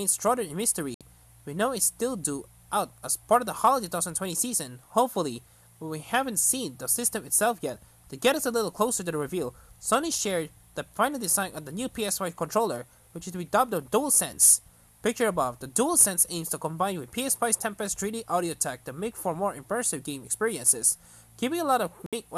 shrouded in mystery. We know it's still due out as part of the holiday 2020 season, hopefully, but we haven't seen the system itself yet. To get us a little closer to the reveal, Sony shared the final design of the new PS5 controller, which is to be dubbed the DualSense. Picture above, the DualSense aims to combine with PS5's Tempest 3D audio tech to make for more immersive game experiences. Keeping a lot of make